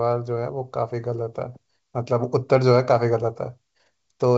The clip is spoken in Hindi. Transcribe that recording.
सवाल जो है वो काफी गलत है मतलब उत्तर जो है काफी गलत है तो